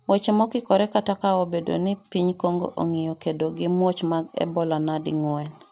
weche mokikore kata ka obedo ni piny Kongo ong'iyo kedogi muoch mag ebola nadi ng'wen